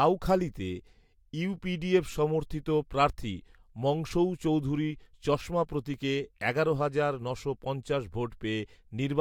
কাউখালীতে UPDF সমর্থিত প্রার্থী মংসুউ চৌধুরী চশমা প্রতীকে এগারো হাজার নশো পঞ্চাশ ভোট পেয়ে